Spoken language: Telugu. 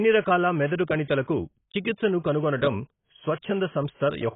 అన్ని రకాల మెదడు కణితులకు చికిత్సను కనుగొనడం స్వచ్ఛంద సంస్థ యొక్క